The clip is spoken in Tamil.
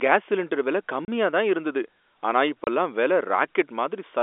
கேஸ் சிலிண்டர் வில கம்மியா தான் இருந்தது, ஆனா இப்பல்லாம் விலை ராக்கெட் மாதிரி